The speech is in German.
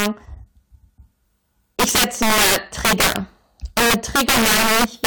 ich setze mir Trigger. Und mit Trigger meine ich,